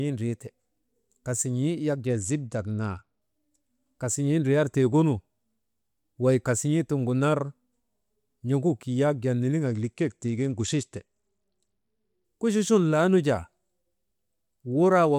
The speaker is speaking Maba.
ndriite, kasin̰ii yak jaa zibdak naa, kasin̰ii ndriyan tiigunu wey kasin̰ii tiŋgu nar n̰oŋuk yak jaa niniŋak likek tiigin guchuchte. Kuchuchan laanu jaa wuraa